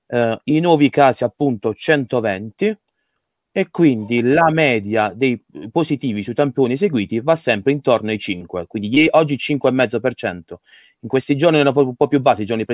eh, i nuovi casi appunto 120 e quindi la media dei positivi sui tamponi eseguiti va sempre intorno ai 5, quindi oggi 5,5%. In questi giorni erano un po' più bassi i giorni